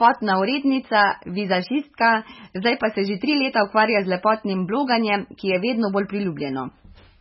lepotna urednica, vizažistka, zdaj pa se že tri leta ukvarja z lepotnim bloganjem, ki je vedno bolj priljubljeno.